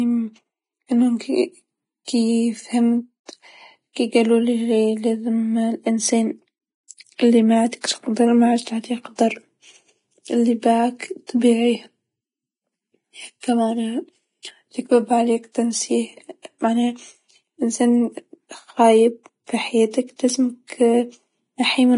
أني أنو كي كفهمت كي قالولي لازم الإنسان لميعطيكش قدر معادش تعطيه قدر، لباعك تبيعيه، هاكا معناها لكذب عليك تنسيه معناه إنسان خايب في حياتك لازم تنحيه من